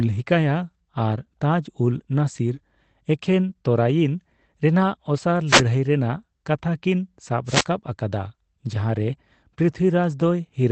ᱟᱨ ᱛᱟᱡᱼᱩᱞᱼᱢᱟᱥᱤᱨ ᱮᱠᱷᱮᱱ ᱛᱚᱨᱟᱭᱤᱱ ᱨᱮᱱᱟᱜᱫ ᱚᱥᱟᱨ ᱞᱟᱹᱲᱦᱟᱹᱭ ᱨᱮᱱᱟᱜ ᱠᱟᱛᱷᱟ ᱠᱤᱱ ᱥᱟᱵ ᱨᱟᱠᱟᱵ ᱟᱠᱟᱫᱟ ᱡᱟᱦᱟ ᱨᱮ ᱯᱨᱤᱛᱷᱵᱤ ᱨᱟᱡᱽ ᱫᱚᱭ ᱦᱤᱨᱟᱹᱣ